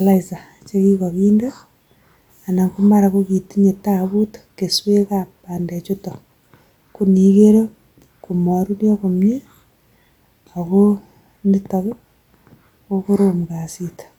fertilizer che kigokinde anan komara kitinye tabut keswekab bandechuto. Koniigere komoruryo komye ago nito ko korom kasit